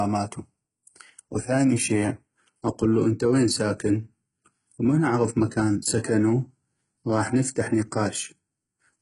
اهتماماتو، وثاني شي اقلو انت وين ساكن ومن اعغف مكان سكنو غاح نفتح نقاش